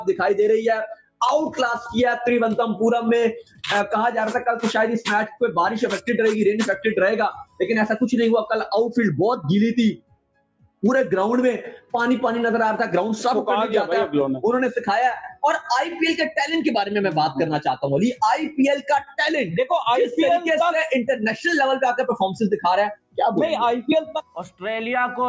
दिखाई दे रही है आउट क्लास किया त्रिवंतमपुरम में आ, कहा जा रहा था कल तो शायद इस मैच पे बारिश अफेक्टेड रहेगी रेन अफेक्टेड रहेगा लेकिन ऐसा कुछ नहीं हुआ कल आउटफील्ड बहुत गीली थी पूरे ग्राउंड में पानी पानी नजर आ रहा था ग्राउंड सब ऊपर जाता है उन्होंने सिखाया और आईपीएल के टैलेंट के बारे में मैं बात करना चाहता हूँ आईपीएल का टैलेंट देखो आईपीएल के इंटरनेशनल लेवल पे आकर परफॉर्मेंस दिखा रहा है क्या भाई आईपीएल ऑस्ट्रेलिया को